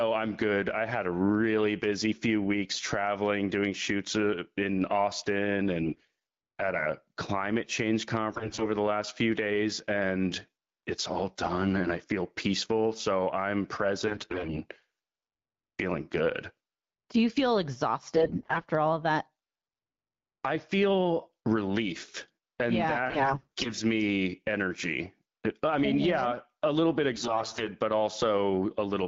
No, I'm good. I had a really busy few weeks traveling, doing shoots uh, in Austin and at a climate change conference over the last few days, and it's all done, and I feel peaceful. So I'm present and feeling good. Do you feel exhausted after all of that? I feel relief and yeah, that yeah. gives me energy. I mean, mm-hmm. yeah, a little bit exhausted, but also a little